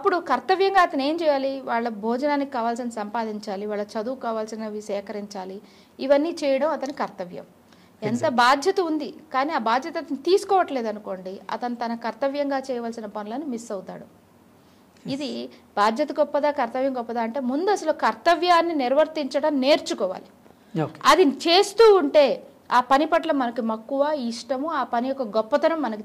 అప్పుడు కర్తవ్యంగా అతను ఏం చేయాలి వాళ్ళ భోజనానికి కావాల్సిన సంపాదించాలి వాళ్ళ చదువు కావాల్సినవి సేకరించాలి ఇవన్నీ చేయడం అతని కర్తవ్యం ఎంత బాధ్యత ఉంది కానీ ఆ బాధ్యత తీసుకోవట్లేదు అనుకోండి అతను తన కర్తవ్యంగా చేయవలసిన పనులను మిస్ అవుతాడు ఇది బాధ్యత గొప్పదా కర్తవ్యం గొప్పదా అంటే ముందు అసలు కర్తవ్యాన్ని నిర్వర్తించడం నేర్చుకోవాలి అది చేస్తూ ఉంటే ఆ పని పట్ల మనకు మక్కువ ఇష్టము ఆ పని యొక్క గొప్పతనం మనకు